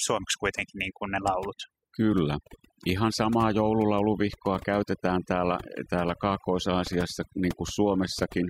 suomeksi kuitenkin niin kuin ne laulut? Kyllä. Ihan samaa joululauluvihkoa käytetään täällä, täällä Kaakkois-Aasiassa, niin kuin Suomessakin.